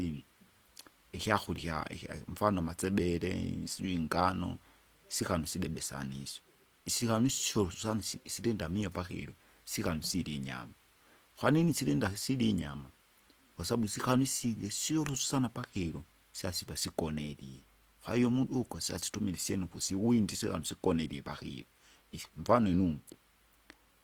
ikyakurya ikya- ikya- ikyamfano matsebele sijui ingano, sikanu sidebe sana isyo. Isikanu isusyo sana si- silinda mio pakilo, sakanu sili inyama. Kwanini silinda sili inyama, kwasabu sikanu isige syulu sana pakilo, syasipa sigonelile, kwahiyo umudu ukwa syasitumila isyene ukusiwinda isila nsugolie pakilo. Iki mfano inuje,